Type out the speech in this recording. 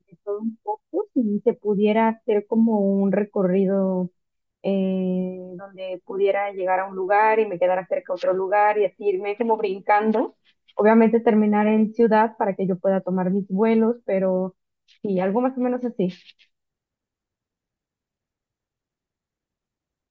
de todo un poco, si se pudiera hacer como un recorrido eh, donde pudiera llegar a un lugar y me quedara cerca a otro lugar y así irme como brincando. Obviamente terminar en ciudad para que yo pueda tomar mis vuelos, pero sí, algo más o menos así.